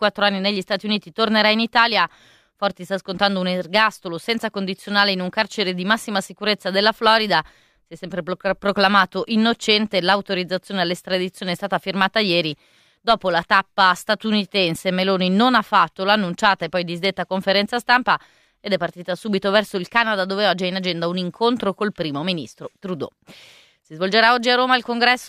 anni negli Stati Uniti, tornerà in Italia Forti sta scontando un ergastolo senza condizionale in un carcere di massima sicurezza della Florida. Si è sempre proclamato innocente. L'autorizzazione all'estradizione è stata firmata ieri. Dopo la tappa statunitense, Meloni non ha fatto l'annunciata e poi disdetta conferenza stampa ed è partita subito verso il Canada dove oggi è in agenda un incontro col primo ministro Trudeau. Si svolgerà oggi a Roma il congresso